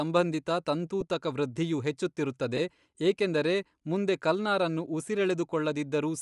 ಸಂಬಂಧಿತ ತಂತೂತಕವೃದ್ಧಿಯು ಹೆಚ್ಚುತ್ತಿರುತ್ತದೆ, ಏಕೆಂದರೆ ಮುಂದೆ ಕಲ್ನಾರನ್ನು ಉಸಿರೆಳೆದುಕೊಳ್ಳದಿದ್ದರೂ